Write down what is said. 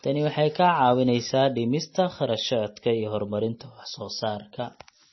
Tani waxay kaa caawinaysaa dhimista kharashaadka iyo horumarinta wax soo saarka.